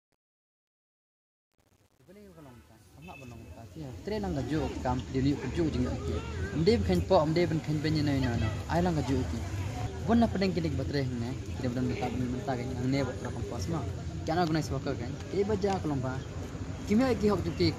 iwe kemer katulop. Tapi ni kalau kita, kamu nak berlong kita. Tiada tren langga jauh, kamu dia liuk jauh jengah kita. Mereka kan pok, mereka kan penyenai nana. Ayah langga jauh kita. वन pedang kini baterai hingga kini benar minta minta kan hang ne baterai kompas mah kana guna sebab kan kini baca kalau bah kimia ki hok tuki